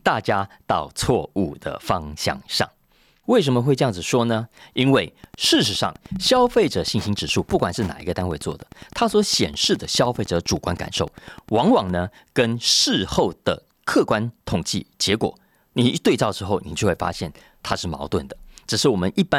大家到错误的方向上。为什么会这样子说呢？因为事实上，消费者信心指数，不管是哪一个单位做的，它所显示的消费者主观感受，往往呢跟事后的客观统计结果，你一对照之后，你就会发现它是矛盾的。只是我们一般